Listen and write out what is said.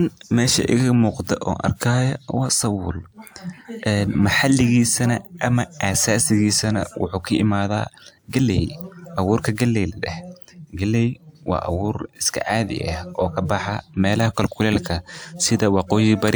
meesha ega muuqda oo arkaya wa sawul. Maxalligii sana ama caasasadii sana wuxuu ku yimaada galey, awuurka galeyd la dah. Galey waa awuur iska caadi ah oo ka baxa meelo kalkulaylka sida waqooyi